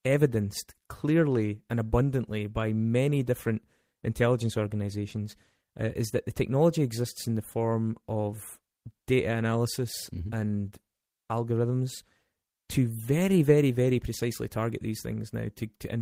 evidenced clearly and abundantly by many different intelligence organizations, uh, is that the technology exists in the form of data analysis mm-hmm. and algorithms to very, very, very precisely target these things now to, to